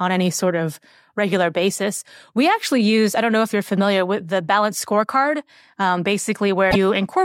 on any sort of regular basis. We actually use, I don't know if you're familiar with the balance scorecard, um, basically, where you